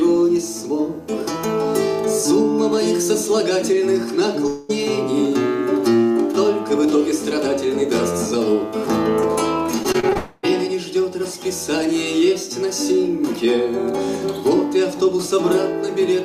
чего не смог. Сумма моих сослагательных наклонений Только в итоге страдательный даст залог. Время не ждет, расписание есть на синке. Вот и автобус обратно билет